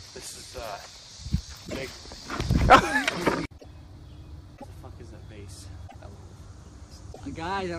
This is uh, big. fuck is that base? That uh, Guys, I don't